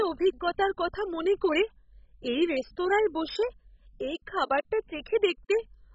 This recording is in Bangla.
অভিজ্ঞতার কথা মনে করে এই রেস্তোরাঁয় বসে এই খাবারটা চেখে দেখতে